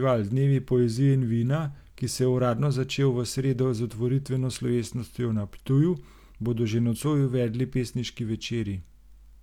Dnevi poezije in vina, ki se uradno začel v sredo z otvoritveno slovesnostjo na Ptuju, bodo že nocoj uvedli pesniški večeri.